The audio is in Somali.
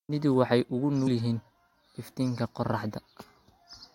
Shinnidu waxay u yihiin iftiinka qorraxda.